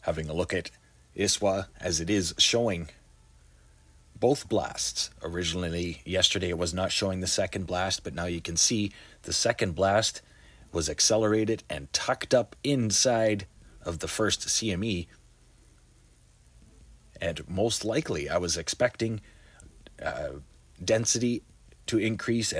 Having a look at ISWA as it is showing both blasts. Originally, yesterday it was not showing the second blast, but now you can see the second blast was accelerated and tucked up inside of the first CME. And most likely, I was expecting uh, density to increase and